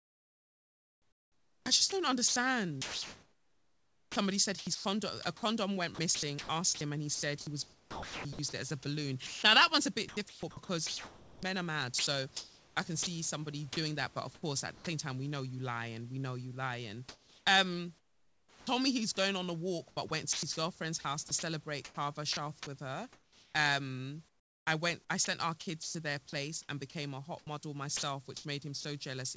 I just don't understand. Somebody said his condom, a condom went missing, asked him, and he said he was bored that he used it as a balloon. Now, that one's a bit difficult because men are mad. So, I can see somebody doing that, but of course, at the same time, we know you lie and we know you lie. And um, told me he's going on a walk, but went to his girlfriend's house to celebrate Karva Chauth with her. Um, I went, I sent our kids to their place and became a hot model myself, which made him so jealous.